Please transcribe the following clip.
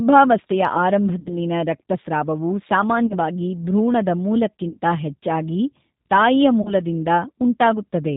ಗರ್ಭಾವಸ್ಥೆಯ ಆರಂಭದಲ್ಲಿನ ರಕ್ತಸ್ರಾವವು ಸಾಮಾನ್ಯವಾಗಿ ಭ್ರೂಣದ ಮೂಲಕ್ಕಿಂತ ಹೆಚ್ಚಾಗಿ, ತಾಯಿಯ ಮೂಲದಿಂದ ಉಂಟಾಗುತ್ತದೆ.